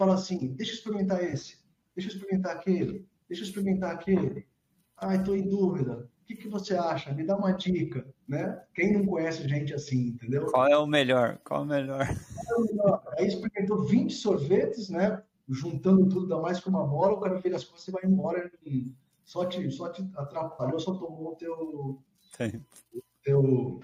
fala assim: deixa eu experimentar esse, deixa eu experimentar aquele, deixa eu experimentar aquele. Ah, estou em dúvida. O que, que você acha? Me dá uma dica, né? Quem não conhece gente assim, entendeu? Qual é o melhor? Qual é o melhor? Aí experimentou 20 sorvetes, né? Juntando tudo, dá mais que uma bola, o cara fez as coisas e vai embora. só, te, só te atrapalhou, só tomou o teu tempo. O teu,